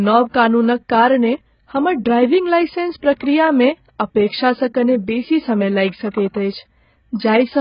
नव कानूनक कारणेँ हमर ड्राइविंग लाइसेंस प्रक्रियामे अपेक्षासँ कने बेसी समय लागि सकैत अछि जाहिसँ